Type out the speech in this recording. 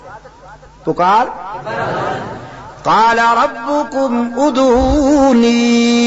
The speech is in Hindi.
पुकार काला कुम उदूनी